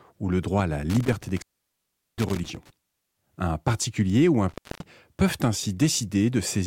ou le droit à la Un particulier ou un peuvent ainsi décider de saisir